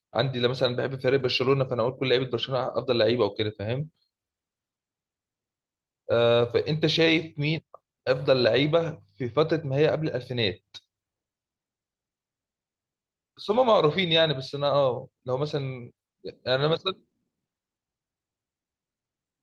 عندي لا مثلا بحب فريق برشلونه فانا اقول كل لعيبه برشلونه افضل لعيبه وكده فاهم أه فانت شايف مين افضل لعيبه في فتره ما هي قبل الالفينات بس هم معروفين يعني بس انا اه لو مثلا يعني انا مثلا